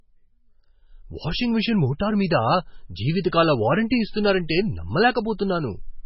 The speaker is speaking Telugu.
వాషింగ్ మెషీన్ మోటారు మీద జీవితకాల వారంటీ ఇస్తున్నారంటే నమ్మలేకపోతున్నాను.